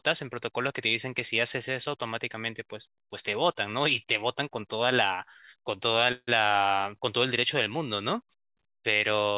en protocolos que te dicen que si haces eso automáticamente, pues, pues te botan, ¿no? Y te botan con toda la con toda la, con todo el derecho del mundo, ¿no? Pero